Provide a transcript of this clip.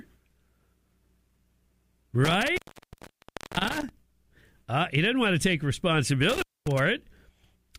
Uh, he doesn't want to take responsibility it,